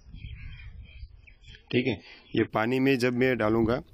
ठीक है ये पानी में जब मैं डालूँगा